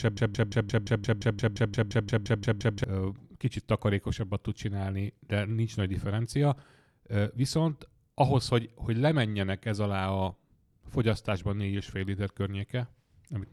erősebbet kicsit takarékosabbat tud csinálni, de nincs nagy differencia. Viszont ahhoz, hogy, hogy lemenjenek ez alá a fogyasztásban 4,5 liter környéke, amit